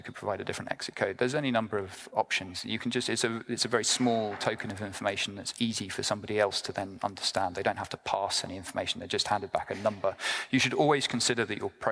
could provide a different exit code. There's any number of options. You can just, it's a, it's a very small token of information that's easy for somebody else to then understand. They don't have to pass any information. They're just handed back a number. You should always consider that your